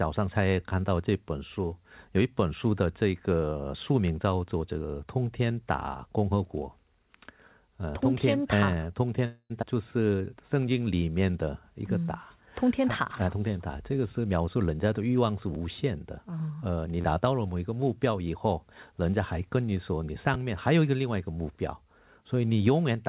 早上才看到这本书，有一本书的这个书名叫做《这个通天打共和国》。呃，通天，嗯，通天塔就是圣经里面的一个塔。通天塔，哎，通天塔，这个是描述人家的欲望是无限的。呃，你达到了某一个目标以后，人家还跟你说，你上面还有一个另外一个目标，所以你永远达